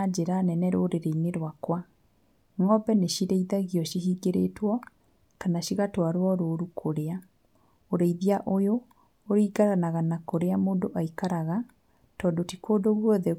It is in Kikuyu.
njĩra nene rũrĩrĩ-inĩ rwakwa. Ng'ombe nĩ cirĩithagio cihingĩrĩtwo kana cigatwarwo rũru kũrĩa. Ũrĩithia ũyũ ũringanaga na kũrĩa mũndũ aikaraga, tondũ ti kũndũ guothe